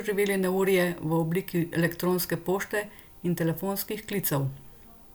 doživeli neurje v obliki elektronske pošte in telefonskih klicev?